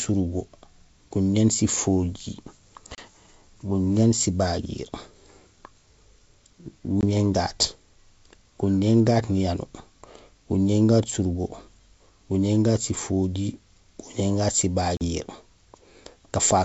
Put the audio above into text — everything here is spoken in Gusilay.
surubo, guñéén sifojiir, guñéén sibagiir, guñéén gaat, guñéén gaat niyanuur, guñéén gaat surubo, guñéén gaat sifojiir, guñéén gaat sibagiir, gafaak